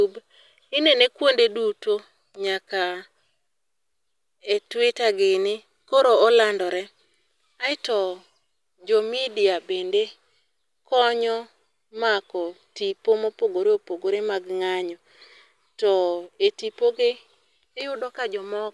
inene kuonde duto, nyaka e twitter gini, koro olandore. Aeto, jo media bende, konyo mako tipo mopogore opogore, mag ngányo. To e tipogi, iyudo ka jomoko